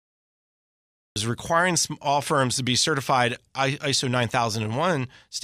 is requiring all firms to be certified ISO 9001